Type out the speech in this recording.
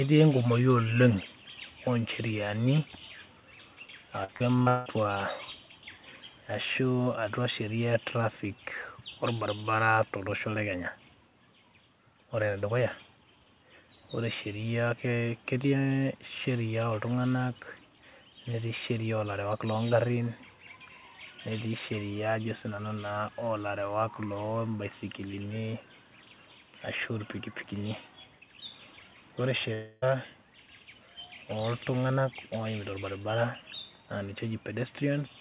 Etii enkumoi oleng oncheriani atua ematua ashu atua sheria e traffic orbaribara tolosho lekenya ore enedukuya ore sheria ketii sheria oltunganak, netii sheria olarewak lengari ,netii sheria olarewak loombaisikilini ashu irpikipiki ore sheria oltunganak oimita orbaribara na ninche eji pedestrians